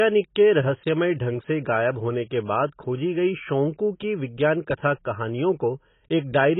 के रहस्यमय ढंग से गायब होने के बाद खोजी गई शोंकू की विज्ञान कथा कहानियों को एक डायरी